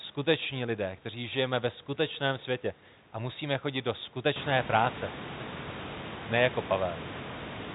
skuteční lidé, kteří žijeme ve skutečném světě a musíme chodit do skutečné práce, ne jako Pavel,